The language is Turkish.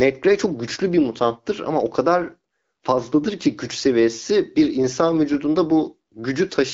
Nate Grey çok güçlü bir mutanttır ama o kadar fazladır ki güç seviyesi bir insan vücudunda bu gücü